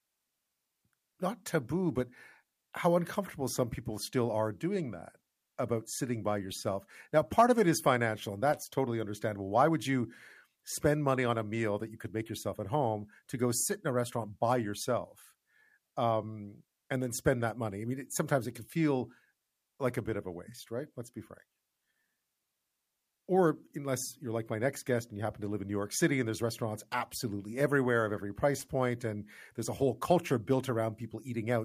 not taboo, but how uncomfortable some people still are doing that about sitting by yourself. Now, part of it is financial, and that's totally understandable. Why would you spend money on a meal that you could make yourself at home to go sit in a restaurant by yourself um, and then spend that money. I mean, it, sometimes it can feel like a bit of a waste, right? Let's be frank. Or unless you're like my next guest and you happen to live in New York City and there's restaurants absolutely everywhere of every price point, and there's a whole culture built around people eating out.